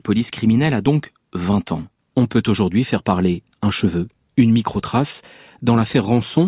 police criminelle a donc 20 ans. On peut aujourd'hui faire parler un cheveu, une microtrace. Dans l'affaire Rançon,